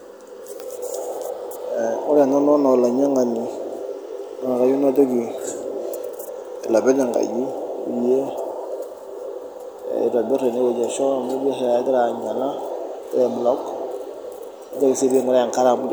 Ee nanu enaa olainyiang'ani naa kajoki olopeny enkaji peyie itobirr enewueji arashu amu egira oshi taata ainyiala egira ai block najoki sii pee ing'uraa enkare amu